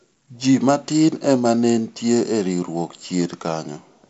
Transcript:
jii matin ema ne nitie e riwruok chien kanyo